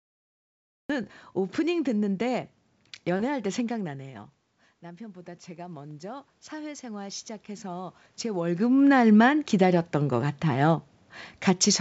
김지영님께서는 오프닝 듣는데 연애할 때 생각나네요. 남편보다 제가 먼저 사회생활 시작해서 제 월급날만 기다렸던 것 같아요. 같이